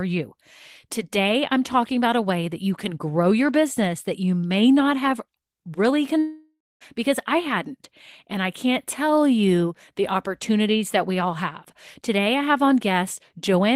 you. Today, I'm talking about a way that you can grow your business that you may not have really because I hadn't. And I can't tell you the opportunities that we all have. Today, I have on guest Joanne